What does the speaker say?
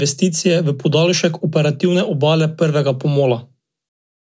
investicije v podaljšek operativne obale prvega pomola.